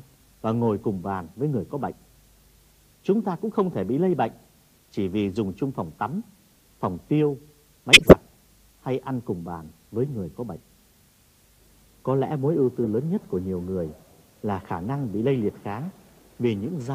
và ngồi cùng bàn với người có bệnh. Chúng ta cũng không thể bị lây bệnh chỉ vì dùng chung phòng tắm, phòng tiêu, máy giặt hay ăn cùng bàn với người có bệnh. Có lẽ mối ưu tư lớn nhất của nhiều người là khả năng bị lây liệt kháng vì những